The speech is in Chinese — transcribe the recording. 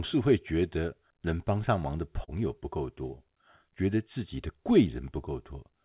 是会觉得能帮上忙的朋友不够多，觉得自己的贵人不够多，